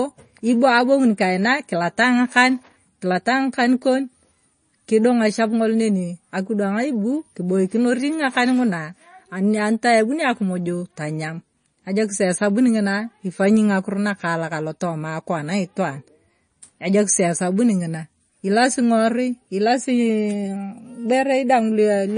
abong’un kaina kilata ng’akan kilata ng’akan koni, kidong’ echafu ng’olo neni akidwang bu kiboikinor ng’akan ng’una anitakai ebuni akumuju tanyam, ajoki esabuni ng’ina ifanyi ng’akoro nakaalak alotoma akwana aitwaan ajokis esabuni ng’ina ilasi ng’iworui, ilasiri ng’iberei daang